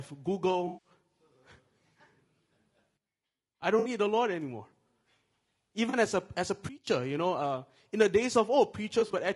Google. I don't need the Lord anymore. Even as a, as a preacher, you know, uh, in the days of old, preachers would actually